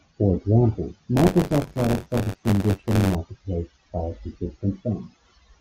For example, Microsoft products are distinguished in the marketplace by a consistent font.